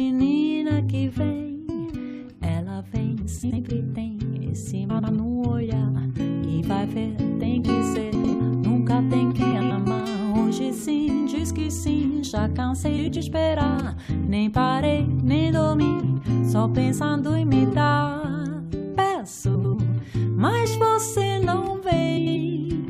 sempre tem esse mal no olhar. E vai ver, tem que ser, nunca tem quem amar. Hoje sim, diz que sim, já cansei de esperar. Nem parei, nem dormi, só pensando em me dar. Peço, mas você não vem.